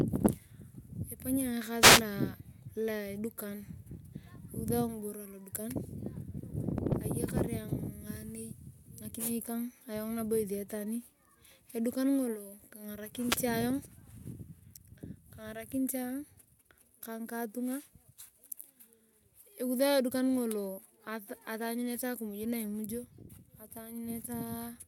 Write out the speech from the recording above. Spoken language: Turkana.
Efanyi ayong ekaas lo edukan. lusao ngoboro aladukan ayakar ngakirei kang ayong nabo ngesi etani adukan ngolo kengarakirit ayong ka ngikatunga. Lusao edukan ngolo ataanyuneta akimiy na imujio ataanyunete